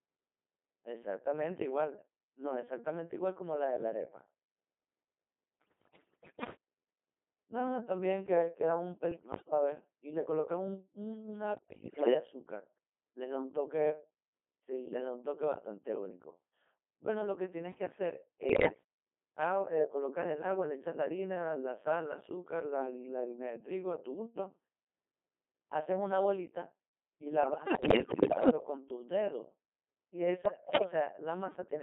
Exactamente igual. No, exactamente igual como la de la arepa. No, también que, queda un pelín más suave. Y le colocan un- una pizca de azúcar. Les da un toque, sí, les da un toque bastante único. Bueno, lo que tienes que hacer es Ah, eh, colocas el agua, le echas la harina, la sal, el azúcar, la, hari- la harina de trigo a tu gusto. Haces una bolita y la vas ahí estripando con tus dedos. Y esa, o sea, la masa tiene